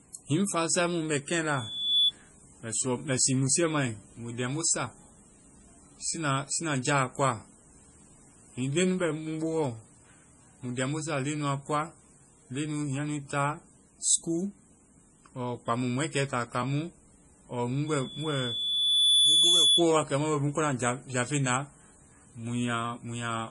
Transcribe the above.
Hiŋi ŋ fasae mu, mɛ kɛŋla, mɛ sɔ, mɛ sii musuɛ mai mui liamo sa siina-sinajáa koa. Hiŋi leŋnu bɛ mu booɔ, mui liamɔ sa leŋnua koa, leŋnu, hiŋi a nui táa school, ɔɔ kpan mu mɔɛkɛi taa kamu. ɔɔ mu bɛ, mu bɛ, mu boo bɛ koɔ wa, kɛmu a bɛ mu kɔna jaafeŋ nda. Mui a, mui a,